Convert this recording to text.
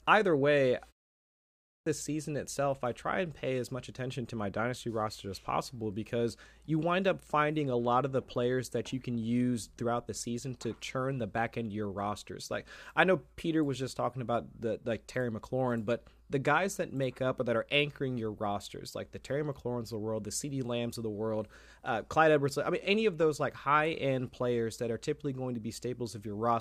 either way, the season itself, I try and pay as much attention to my dynasty roster as possible because you wind up finding a lot of the players that you can use throughout the season to churn the back end of your rosters. Like I know Peter was just talking about the like Terry McLaurin, but the guys that make up or that are anchoring your rosters, like the Terry McLaurins of the world, the CeeDee Lambs of the world, uh, Clyde Edwards, I mean, any of those like high end players that are typically going to be staples of your